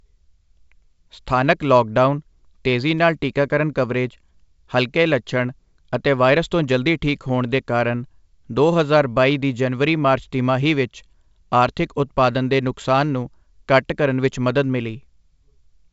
ਸਥਾਨਕ ਲੌਕਡਾਊਨ, ਤੇਜ਼ੀ ਨਾਲ ਟੀਕਾਕਰਨ ਕਵਰੇਜ, ਹਲਕੇ ਲਛਣ ਅਤੇ ਵਾਇਰਸ ਤੋਂ ਜਲਦੀ ਠੀਕ ਹੋਣ ਦੇ ਕਾਰਨ ਦੋ ਹਜ਼ਾਰ ਬਾਈ ਦੀ ਜਨਵਰੀ ਮਾਰਚ ਤਿਮਾਹੀ ਵਿੱਚ ਆਰਥਿਕ ਉਤਪਾਦਨ ਦੇ ਨੁਕਸਾਨ ਨੂੰ ਘੱਟ ਕਰਨ ਵਿੱਚ ਮਦਦ ਮਿਲੀ।